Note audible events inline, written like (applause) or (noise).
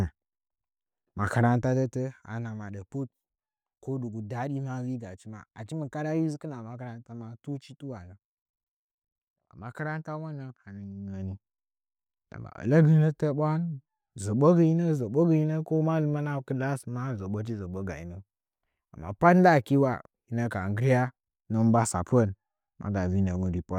(hesitation) makaranta tətə’ə a maɗə put daadi maa vii gachi aci mɨ karadi dzɨkɨn kuma tuchi tuwanə makarantaunəngən (hesitation) zəɓogəinə ko malɨməna class ma zəɓəchi zəɓogainə amma pat nda aki hinə ka nggirya numer tsapən matha vinəmɨn